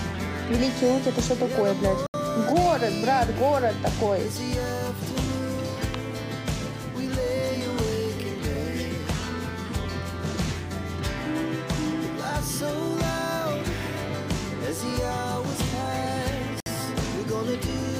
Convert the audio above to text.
Великий Лук, это что такое, блядь? Город, брат, город такой. so loud as the hours